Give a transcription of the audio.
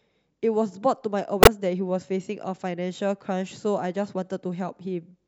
it was bought to my awareness that he was facing a financial crunch so I just wanted to help him